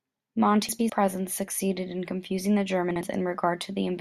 "Monty's" presence succeeded in confusing the Germans in regard to the